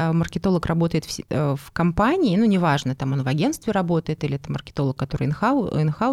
маркетолог работает в, в компании, ну, неважно, там он в агентстве работает или это маркетолог, который in house